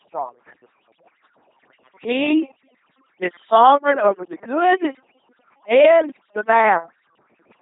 sovereign. He is sovereign over the good and the bad.